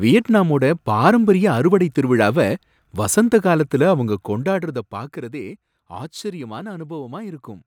வியட்நாமோட பாரம்பரிய அறுவடைத்திருவிழாவ வசந்த காலத்துல அவங்க கொண்டாடுறத பாக்கறதே ஆச்சரியமான அனுபவமா இருக்கும்.